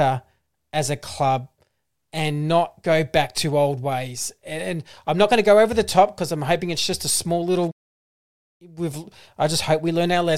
as a club and not go back to old ways. And, I'm not going to go over the top because I'm hoping it's just a small little. We've. I just hope we learn our